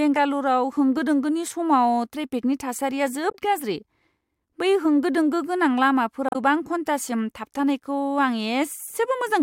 बेंगाल'रआव होंगो दोंगोनि समाव ट्रेफिकनि थासारिया जोबोद गाज्रि। बै होंगो दोंगो गोनां लामाफोराव गोबां घन्टासिम थाबथानायखौ आं इसेबो मोजां